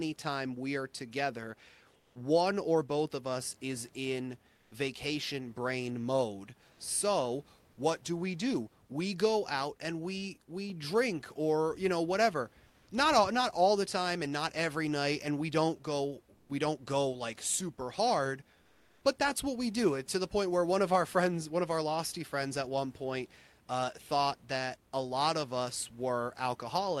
time we are together, one or both of us is in vacation brain mode. So, what do we do? We go out and we we drink or, you know, whatever. Not all not all the time and not every night and we don't go we don't go like super hard, but that's what we do. It to the point where one of our friends, one of our losty friends at one point uh, thought that a lot of us were alcoholics